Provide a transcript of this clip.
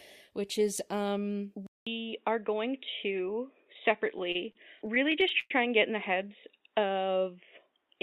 which is um we are going to separately really just try and get in the heads of a character of